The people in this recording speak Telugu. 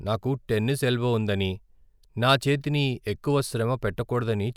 నాకు టెన్నిస్ ఎల్బో ఉందని, నా చేతిని ఎక్కువ శ్రమ పెట్టకూడదని